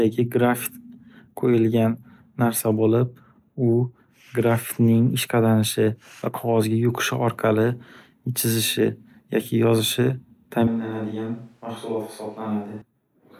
grafit qo’yilgan narsa bo’lib, u grafitning ishqalanishi va qog’ozga yuqishi orqali chizishi yoki yozishi taminlanadigan mahsulot hisoblanadi.